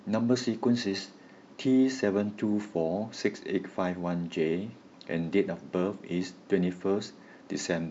Number Sequence is T seven two four six eight five one J and date of birth is twenty first December